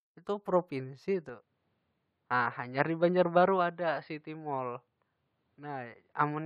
Itu provinsi tu. Nah hanyar di banjar baru ada city mall. Nah amunnya